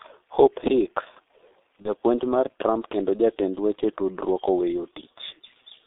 Hope Hicks: Japuonj mar Trump kendo jatend weche tudruok oweyo tich